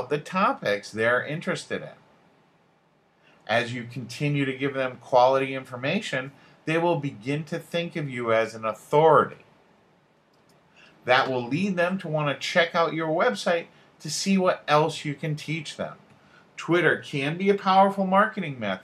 the topics they're interested in. As you continue to give them quality information, they will begin to think of you as an authority. That will lead them to want to check out your website to see what else you can teach them. Twitter can be a powerful marketing method